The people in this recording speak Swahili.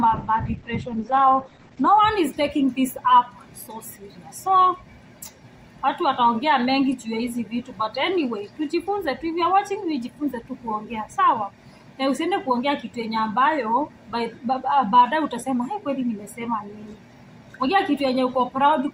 ma depression zao. No one is taking this up so serious. So watu wataongea mengi juu ya hizi vitu, but anyway, tujifunze tu, if you are watching, tujifunze tu kuongea, sawa? Na usiende kuongea kitu yenye ambayo baadaye utasema hai, kweli nimesema nini? Ongea kitu yenye uko proud